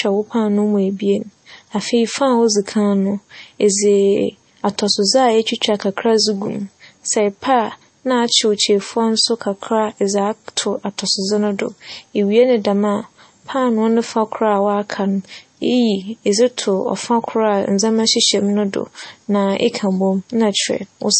twa wo paanoo mu ebien. Afei, fa a odzi kan no edze atͻsodze a etwitwa kakra dze gu mu ,sɛ epɛ a nna akyew kyirefuwa nso kakra edze ato atͻsodze no do. Ewie no dɛm a, paanoo ne fa kor a aka no, iyi na edze to ͻfa kor a ndzɛmba hyehyɛ mu no do na eka bͻ mu nna kyerɛ, wo